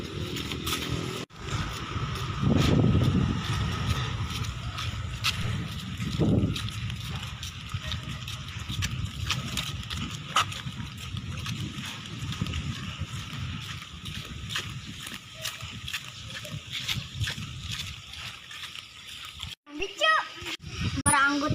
para